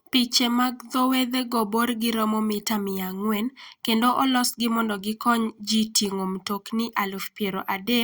Piche mag dho wedhego borgi romo mita 400, kendo olosgi mondo gikony ji ting'o mtokni 30,000